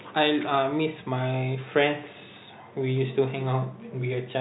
I'll miss my friends we used to hang out when we were